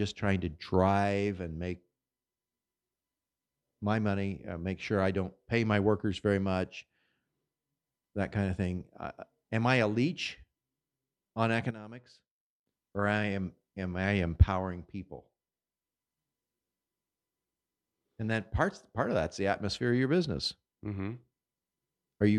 just trying to drive and make my money uh, make sure i don't pay my workers very much that kind of thing uh, am i a leech on economics or i am am i empowering people and that parts part of that's the atmosphere of your business. Mm-hmm. Are you